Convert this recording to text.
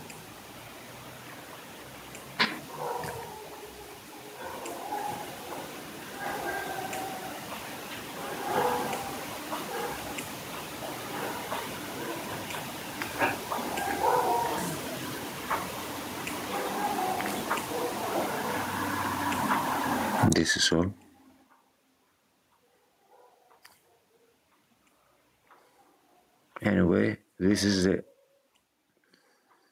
this is all anyway this is the